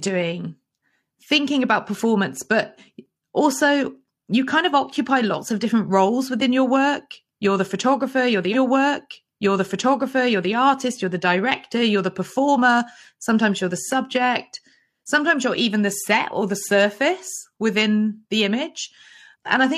doing thinking about performance but also you kind of occupy lots of different roles within your work you're the photographer you're the artist you're the director you're the performer sometimes you're the subject sometimes you're even the set or the surface within the image. And I think